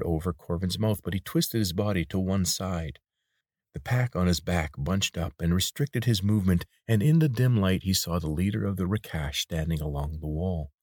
over Corvin's mouth, but he twisted his body to one side. The pack on his back bunched up and restricted his movement, and in the dim light he saw the leader of the Rakash standing along the wall.